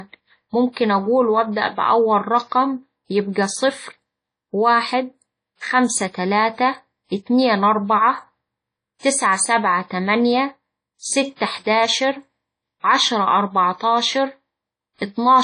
ممكن أقول وأبدأ بأول رقم يبقا: صفر واحد خمسة تلاتة اتنين أربعة تسعة سبعة تمانية ستة حداشر عشرة أربعتاشر اتناشر